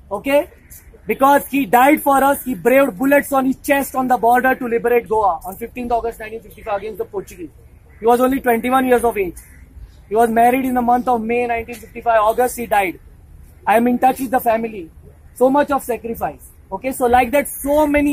Okay, because he died for us. He braved bullets on his chest on the border to liberate Goa on 15th August 1955 against the Portuguese. He was only 21 years of age. He was married in the month of May 1955. August he died. I am in touch with the family. So much of sacrifice. Okay, so like that, so many